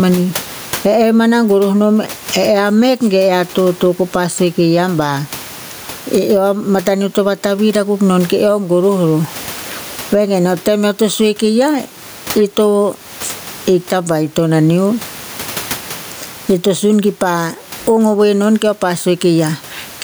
mani, e eh mana goroh nom, eh a met ge eh a toto. Ko pa sue ke ya ba, e eo mata neo to vatavir a kuk non ke eo goroh roh. Vengen o tem eo to sue ke ya ita baiton aneo. I pa sun kipa ong ovoe non keo pa sue ke ya.